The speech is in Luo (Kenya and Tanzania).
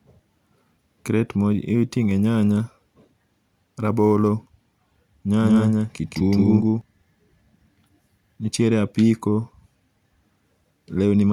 kret ma iting'e nyanya, rabolo, nyanya , kitungu .Nitiere apiko, lewni